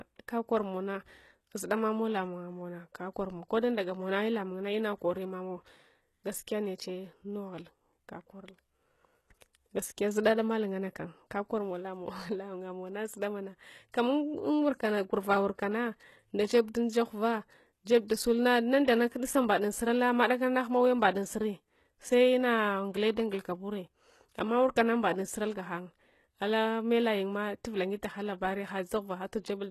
kakorumowna zu damamow lamung ngamowna kakormow kodundagamowna kakor mow ai lamung na inakoremamow gaskiya neche noghul kakorul gaskiya zuda damal nganakam kakorumow lamung ngamowns zudamana kama unwurkana gurva wurkana nda neche jeb dun jaghiva jeb dasul nananda nan sangjeb unsuralna amma dakan anawembad unsure se'ina gule nda gulkabure amma wurkana mba dun sure gahang alamelayunma tuvule nyeta han labariha jaghuvsha hang jebulnda